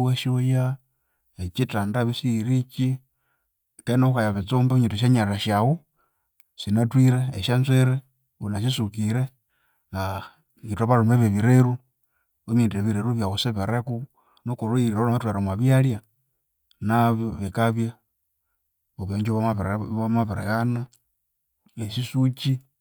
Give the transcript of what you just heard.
iwasyoya, nekyitanda iyabya isiyirikyi ke nawu wukayabitsumba iwaminya wuthi esyanyalha syawu sinathwire, esyanzwire sinaswikire ngithwe balhumi bebireru iwaminya wuthi ebireru byawu sibiriku nuku olhuywire olhu lhwamathoghera omwabyalhya nabyu bikabya obuyonjo ibwamabiri ibwamabirighana bwesisukyi